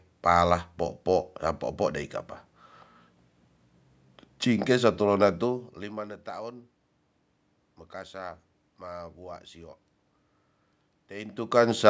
pala, popi a popo deika pa. cingke satorona tu lima netaon mekasa ma woa sio teintu kan